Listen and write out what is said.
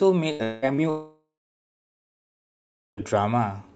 made a cameo drama